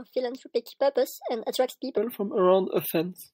philanthropic purpose and attracts people from around Athens.